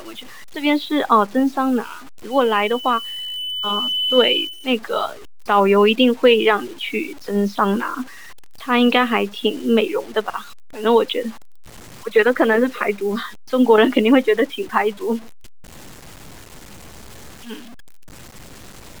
温泉。这边是哦蒸桑拿，如果来的话，嗯、对，那个导游一定会让你去蒸桑拿，它应该还挺美容的吧？反正我觉得，我觉得可能是排毒吧，中国人肯定会觉得挺排毒。嗯